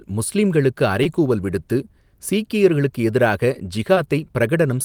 முஸ்லிம்களுக்கு அறைகூவல் விடுத்து, சீக்கியர்களுக்கு எதிராக ஜிஹாதை பிரகடனம்